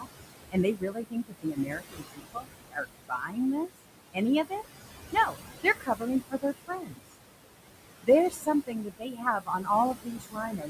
up. And they really think that the American people are buying this? Any of it? No, they're covering for their friends. There's something that they have on all of these rhinos